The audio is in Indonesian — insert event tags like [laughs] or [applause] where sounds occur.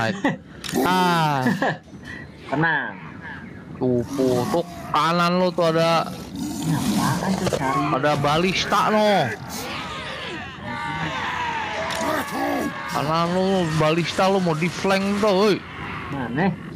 Hai, [laughs] ah. Tenang. Tuh, tuh kanan lo tuh ada ada balista no. Kanan lo balista lo mau di flank tuh, Mana?